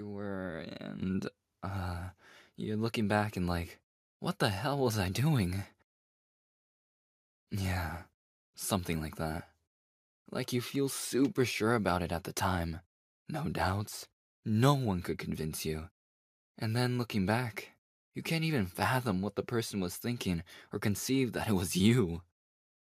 you were, and, uh, you're looking back and like, what the hell was I doing? Yeah, something like that. Like you feel super sure about it at the time. No doubts. No one could convince you. And then looking back, you can't even fathom what the person was thinking or conceive that it was you